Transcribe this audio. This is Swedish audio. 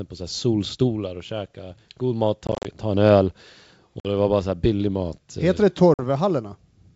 på så solstolar och käka god mat, ta, ta en öl. Och det var bara så här billig mat. Heter det Torvehallarna?